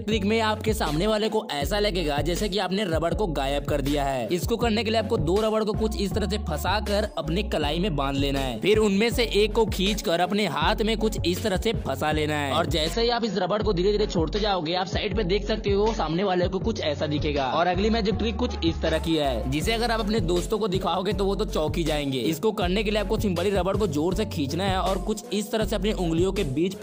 trick में आपके सामने वाले को ऐसा लगेगा जैसे की आपने रबड़ को गायब कर दिया है इसको करने के लिए आपको दो रबड़ को कुछ इस तरह से फंसा कर अपने कलाई में बांध लेना है फिर उनमें से एक को खींच कर अपने हाथ में कुछ इस तरह से फंसा लेना है और जैसे ही आप इस रबड़ को धीरे धीरे छोड़ते जाओगे आप साइड पे देख सकते हो सामने वाले को कुछ ऐसा दिखेगा और अगली मैजिक ट्रिक कुछ इस तरह की है जिस इसे अगर आप अपने दोस्तों को दिखाओगे तो वो तो चौकी जाएंगे इसको करने के लिए आपको सिंपली रबड़ को जोर से खींचना है और कुछ इस तरह से अपनी उंगलियों के बीच